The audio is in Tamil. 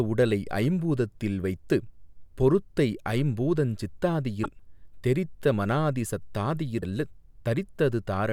வுடலைஐம் பூதத்தில் வைத்துப் பொருத்தைஐம் பூதஞ்சித் தாதியிற் தெரித்த மனாதிசத் தாதியிற் செல்லத் தரித்தது தாரணை